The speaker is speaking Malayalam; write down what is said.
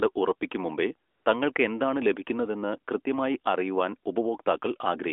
ഉറപ്പിക്കുംമുമ്പെ, തങ്ങൾക്ക് എന്താണ് ലഭിക്കുന്നതെന്ന് കൃത്യമായി അറിയുവാൻ ഉപഭോക്താക്കൾ